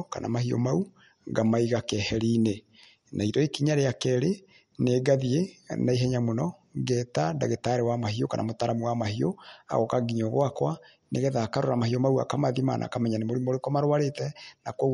kana mahiũ mau ngamaiga keheri-inĩ, narĩo ikinya rĩa kerĩ nĩ ngathiĩ naihenya mũno ngeta ndagĩtarĩ wa mahiũ kana mũtaramu wa mahiũ agoka nginya gwaka nĩgetha akarora mahiũ mau akamathima na akamena nĩ mũrimũ ũrĩkũ marwarĩte na koguo